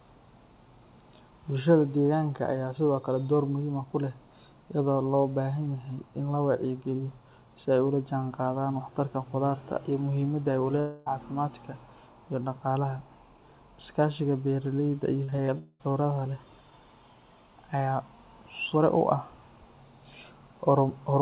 bulshada deganka aya Sidhokale door muxiim kulex iyado lobahanyahay in si ay olajangadan wahtatka qudarta iyo mixiimada uledaha qudarta, iyo daqalaha, iskashiga beraleyda iyo hayadaha aya hore u ah